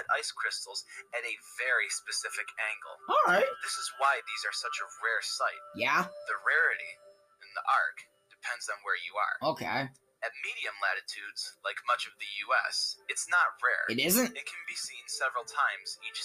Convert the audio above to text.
ice crystals at a very specific angle. All right. This is why these are such a rare sight. Yeah. The rarity in the arc depends on where you are. Okay. At medium latitudes, like much of the US, it's not rare. It isn't? It can be seen several times each